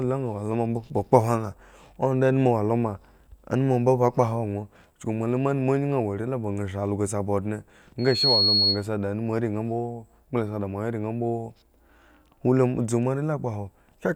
lu nhawa lomambo ŋwo kpohwo nha onda anum woloma anum mbo aba kpohwo ŋwo chuku moalula ranum anyi awo are la ban shialso s ba ondne nga ashe wo lo ma nga ashe si di anum rii nga mbo? Kpo lo si di moawyen rii nga mbo dzu moare la kpohwo